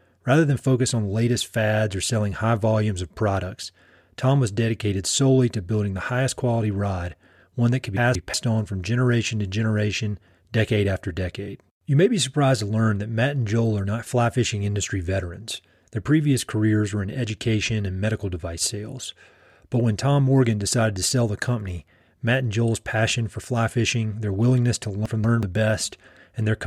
Rather than focus on the latest fads or selling high volumes of products, Tom was dedicated solely to building the highest quality rod, one that could be passed on from generation to generation, decade after decade. You may be surprised to learn that Matt and Joel are not fly fishing industry veterans. Their previous careers were in education and medical device sales. But when Tom Morgan decided to sell the company, Matt and Joel's passion for fly fishing, their willingness to learn from the best, and their